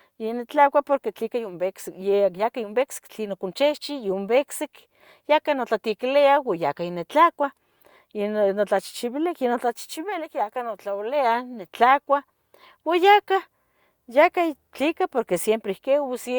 Ya nitlacua porque tleca yovictzic tlen noconchihchiu, yovictzic yaca notlatequilia uan yacah notlalia nitlacuah. Yonotlachihchivilic, yonotlachihchivilic yacah notlaolia, nitlacuah uo yacah. Yaca tleca porque siempre queu,